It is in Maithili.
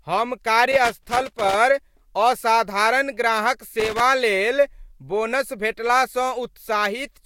हम कार्यस्थलपर असाधारण ग्राहक सेवालेल बोनस भेटलासँ उत्साहित